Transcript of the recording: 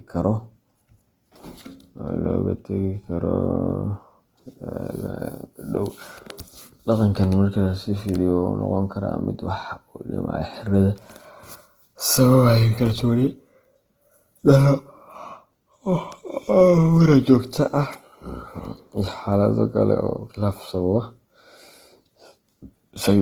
karo ama loola tartami karo, taasoo keenta in uu si joogto ah uga shakiyo lammaanihiisa, asxaabtiisa, ama xitaa dad kale oo ka ag dhow. Dhaqankan marka uu sii fido wuxuu noqon karaa mid wax u dhimaya xiriirrada, sababaya xasillooni darro, muran joogto ah, iyo xaalado kale oo khilaaf sababa. Masaydu